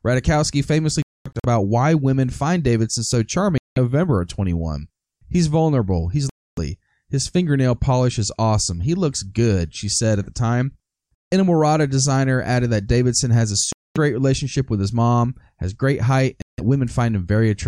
Ratajkowski famously talked about why women find Davidson so charming November of 21. He's vulnerable, he's lovely, his fingernail polish is awesome, he looks good, she said at the time. Inamorata designer added that Davidson has a super great relationship with his mom, has great height, that women find him very